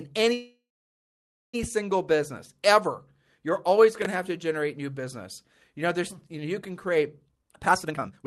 in any single business, ever. You're always going to have to generate new business. You know, there's you know you can create passive income with